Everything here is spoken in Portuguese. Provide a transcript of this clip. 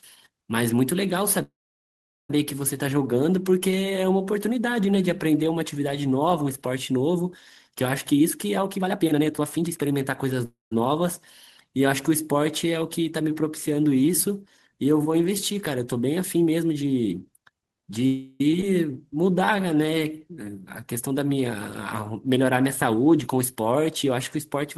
Mas muito legal saber que você está jogando, porque é uma oportunidade, né, de aprender uma atividade nova, um esporte novo, que eu acho que isso que é o que vale a pena, né? Eu tô a fim de experimentar coisas novas, e eu acho que o esporte é o que está me propiciando isso, e eu vou investir, cara. Eu tô bem a fim mesmo de, de mudar, né, a questão da minha, a- melhorar minha saúde com o esporte. Eu acho que o esporte